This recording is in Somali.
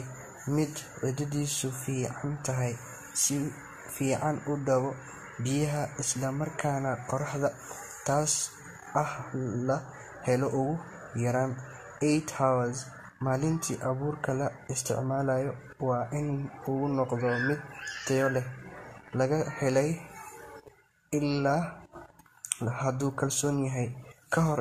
mid ciiddiisu fiican tahay, si fiican u daadato biyaha, isla markaana qorraxda tooska ah la helo ugu yaraan eight hours maalintii. Abuurka la isticmaalayo waa in uu noqdaa mid tayo leh oo laga helay ilo lagu kalsoon yahay. Kahor